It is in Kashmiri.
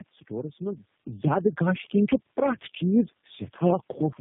یتھ سٹورس منٛز زیادٕ گاشہِ كِنۍ چھُ پرٛیتھ چیز سیٹھاہ خوفناک